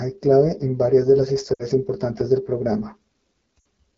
clave en varias de las historias importantes del programa.